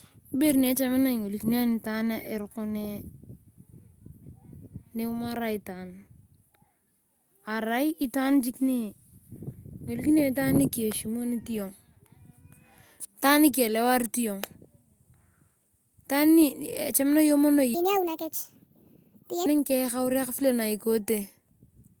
Ibere niechamakina ingolikinoi anitaan eroko nee niumara itaan arai itaan jik ni ingolikini iyong itaan nikieshimunit yong. itaan nikielewarit yong itaan nii echamaikiria yong mono iyeni awi nakech toyen ngikekauriak vile naikote.